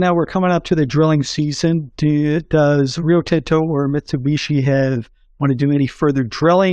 now we're coming up to the drilling season. Do, does Rio Tinto or Mitsubishi have want to do any further drilling?